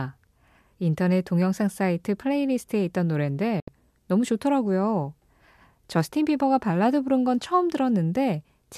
인터넷 동영상 사이트 플레이리스트에 있던 노래인데 너무 좋더라고요. 저스틴 비버가 발라드 부른 건 처음 들었는데